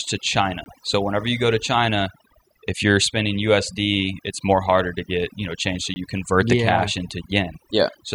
to China. So whenever you go to China, if you're spending USD, it's more harder to get you know change. So you convert the yeah. cash into yen. Yeah. So